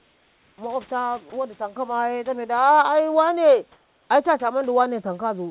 makwobta wadi waɗi tamka maye tame da ai ngabi ai caca mandi tamka